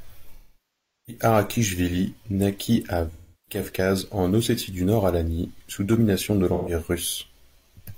Arakichvili naquit à Vladikavkaz en Ossétie-du-Nord-Alanie sous domination de l'Empire russe.